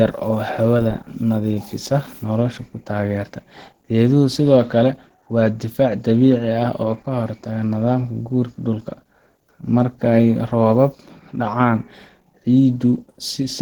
oo hawada nadifisah ah nolosha ku tagrtoh, gaduhu sida okle waa difiac dawica ah oo kaa hortagoh nadamka guurka dulka, marka rooba ah dacan cidu sii